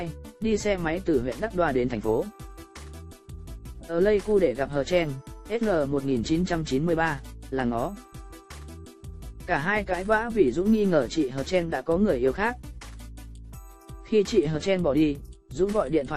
đi xe máy từ huyện Đắc Đoa đến thành phố. Ở Lây Cu để gặp Hờ Chen, SN 1993, là ngó. Cả hai cãi vã vì Dũng nghi ngờ chị Hờ Chen đã có người yêu khác. Khi chị Hờ Chen bỏ đi, Dũng gọi điện thoại